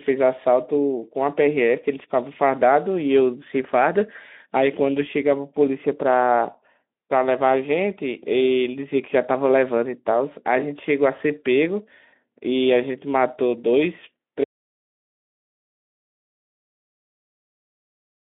fez assalto com a PRF, ele ficava fardado e eu sem farda. Aí quando chegava a polícia pra, pra levar a gente, ele dizia que já tava levando e tal. A gente chegou a ser pego e a gente matou dois, três